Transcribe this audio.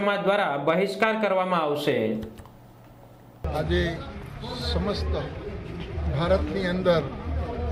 સમાજ દ્વારા બહિષ્કાર કરવામાં આવશે આજે સમસ્ત ભારતની અંદર